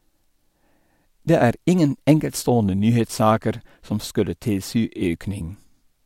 - Det er ingen enkeltstående nyhetssaker som skulle tilsi økning.